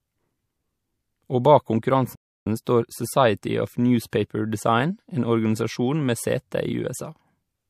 Og bak konkurransen står Society of Newspaper Design, en organisasjon med sete i USA.